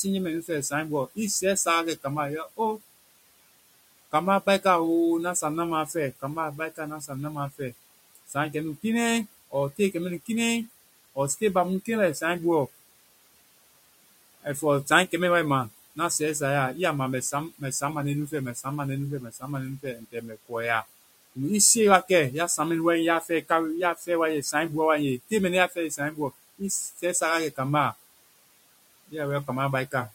senje mɛ nu fɛ saŋɛ buɔ, i sɛsa wa kɛ kambá a, i yɔ, o. baika o, na saŋ nama fɛ. Kambá baika, na saŋ nama fɛ. Saŋɛ kɛnu kiinɛi ɔɔ te kɛmɛ nu kiinɛi, ɔɔ te ba mu kiinɛi bɛ saŋɛ buɔ. Ai fɔɔ saŋɛ kɛmɛ wae ma, na sɛsa i ya. I ya ma mɛ saŋ-mɛ saŋ mande nu fɛ, mɛ saŋ mande nu fɛ, mɛ saŋ mande nu fɛ. Mɛ jɛ mɛ kɔya. Hiŋi i siie wa kɛ, ya saŋ mɛ nu wae, ka-, ya fɛe saŋ buɔ wae nge, te mɛ nu ya fɛe saŋ buɔ, i sɛsa wa kɛ kambá a. I ya fɔ i yɔ, kambá baika.